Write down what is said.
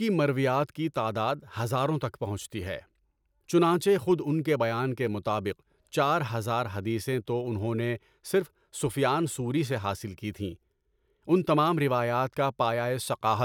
کی مرویات کی تعداد ہزاروں تک پہنچتی ہے، چنانچہ خود ان کے بیان کے مطابق چار ہزار حدیثیں تو انہوں نے صرف سفیان ثوری سے حاصل کی تھیں، ان تمام روایات کا پایۂ ثقاہت